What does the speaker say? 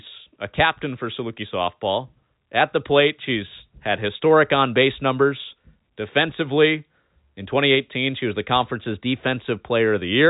piece, a captain for Saluki softball. At the plate, she's had historic on base numbers. Defensively, in 2018, she was the conference's defensive player of the year.